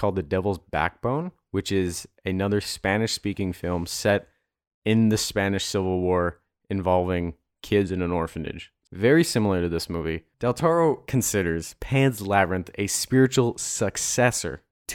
called The Devil's Backbone, which is another Spanish-speaking film set in the Spanish Civil War involving kids in an orphanage. Very similar to this movie, Del Toro considers Pan's Labyrinth a spiritual successor